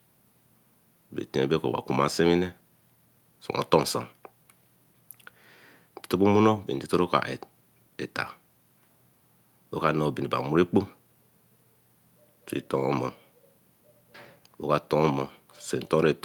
nwasoboru nsewine cuma otor- nsar ntitomuno intito ke- eta rekamor ekpo etoomo owatoomo see toritoan